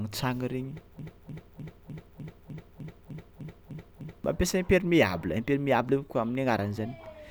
fagnetsana regny mampiasa impermeable impermeable aminy agnarany zany,